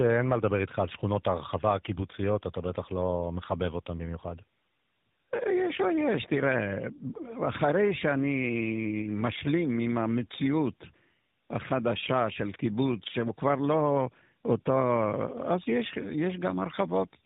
שאין מה לדבר איתך על שכונות הרחבה הקיבוציות, אתה בטח לא מחבב אותן במיוחד. אה, יש ויש, תראה, אחרי שאני משלים עם המציאות החדשה של קיבוץ, שהוא כבר לא אותו, אז יש, יש גם הרחבות